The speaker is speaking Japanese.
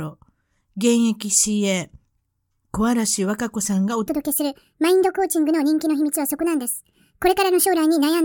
頃。現役 CA、小嵐和歌子さんがお届けするマインドコーチングの人気の秘密はそこなんです。これからの将来に悩ん